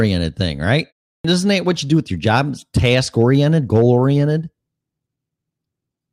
oriented thing, right? And isn't that what you do with your job? Task oriented, goal oriented,